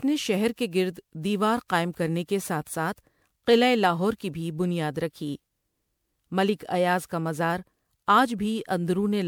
نے شہر کے گرد دیوار قائم کرنے کے ساتھ ساتھ قلعہ لاہور کی بھی بنیاد رکھی ملک ایاز کا مزار آج بھی اندرون